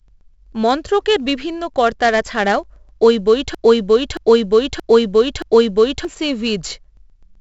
মন্ত্রকের বিভিন্ন কর্তারা, ছাড়াও, ওই বৈঠকে সি ভিজ